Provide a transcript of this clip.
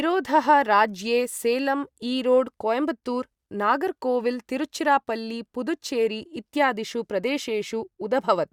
विरोधः राज्ये सेलम्, ईरोड्, कोयम्बत्तूर, नागर्कोविल्, तिरुचिरापल्लि, पुदुच्चेरि इत्यादिषु प्रेदेशेषु उदभवत्।